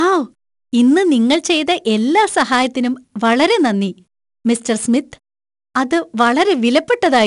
, ഇന്ന് നിങ്ങൾ ചെയ്ത എല്ലാ സഹായത്തിനും വളരെ നന്ദി, മിസ്റ്റർ സ്മിത്ത്. അത് വളരെ വിലപ്പെട്ടതായിരുന്നു